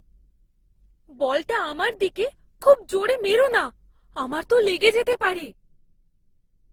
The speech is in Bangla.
বলটা আমার দিকে খুব জোরে মেরো না। আমার তো লেগে যেতে পারে।